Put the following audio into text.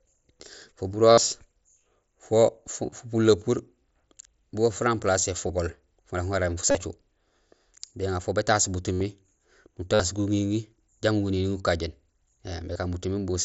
Fuburoos fo fupulopuur bo furampalasé fugool faan nak uŋaramé: fasacu. Béŋa fo bétaas butumi, nutaas guŋiŋi jambi guŋiŋi gukajéén éém, ékaan butumi buséét